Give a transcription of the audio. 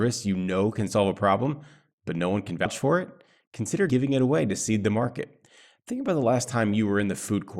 you know can solve a problem, but no one can vouch for it, consider giving it away to seed the market. Think about the last time you were in the food court